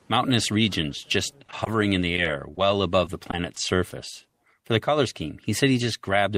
Mountainous regions just hovering in the air, well above the planet's surface. For the color scheme, he said he just grabbed a